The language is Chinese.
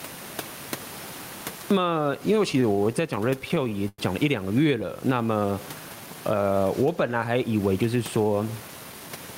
么，因为其实我在讲 REPEAL 也讲了一两个月了。那么，呃，我本来还以为就是说